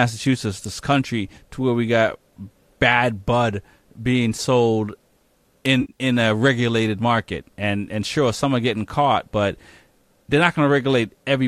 Massachusetts this country to where we got bad bud being sold in in a regulated market and and sure some are getting caught but they're not going to regulate every